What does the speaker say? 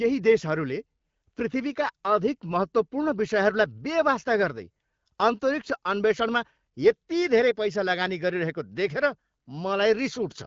केही देशहरूले पृथ्वीका अधिक महत्त्वपूर्ण विषयहरूलाई बेवास्ता गर्दै अन्तरिक्ष अन्वेषणमा यति धेरै पैसा लगानी गरिरहेको देखेर मलाई रिस उठ्छ।